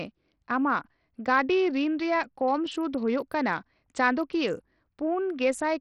ᱟᱢᱟᱜ ᱜᱟᱺᱰᱤ ᱨᱤᱱ ᱨᱮᱭᱟᱜ ᱠᱚᱢ ᱥᱩᱫ ᱦᱳᱭᱳᱜ ᱠᱟᱱᱟ ᱪᱟᱸᱫᱳᱠᱤᱭᱟᱹ ᱔᱐᱐᱐